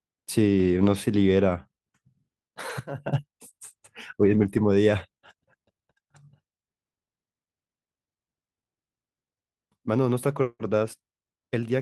Sí, uno se libera. Hoy es mi último día. Mano, ¿no te acordás el día